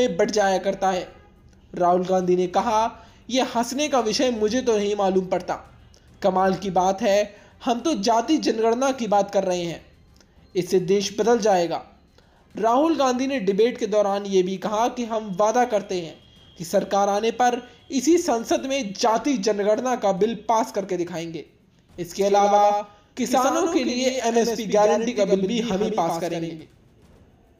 में बट जाया करता है राहुल गांधी ने कहा यह हंसने का विषय मुझे तो नहीं मालूम पड़ता कमाल की बात है हम तो जाति जनगणना की बात कर रहे हैं इससे देश बदल जाएगा राहुल गांधी ने डिबेट के दौरान ये भी कहा कि हम वादा करते हैं कि सरकार आने पर इसी संसद में जाति जनगणना का बिल पास करके दिखाएंगे इसके अलावा किसानों के लिए एमएसपी गारंटी का बिल भी हम ही पास करेंगे